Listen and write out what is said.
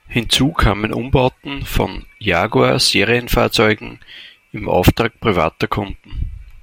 Hinzu kamen Umbauten von "Jaguar"-Serienfahrzeugen im Auftrag privater Kunden.